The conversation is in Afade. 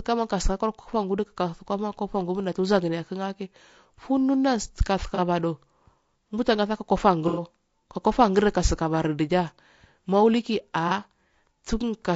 wuskaki kofawanguro soma kofawo ngu fa zagine kin ake funaskaabadoo mutun'aa nga kofawa. nguro ko kofawanguro karkabaraga maulikiahh.